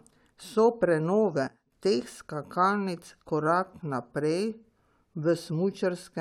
So prenove teh skakalnic korak naprej v smučarskem